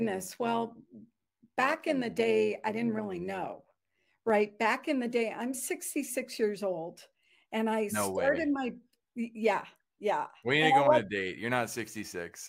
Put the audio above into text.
goodness. Well, back in the day, I didn't really know, right? Back in the day, I'm 66 years old and I no started way. my, yeah, yeah. We ain't going to date. You're not 66.